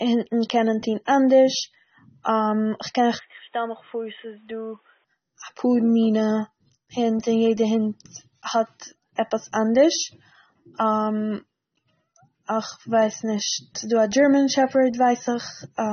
הונט'ן קענען טוהן אנדערש כ'קען כ'שטעל מיך פאר ס'איז דא אפאהר מינע הונט אין יעדער הונט האט עפעס אנדערש כ'ווייס נישט, ס'איז דא א גערמאן שעפערד ווייס איך